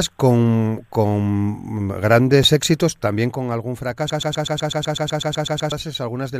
con, grandes éxitos, también con algún fracaso, recordases algunas de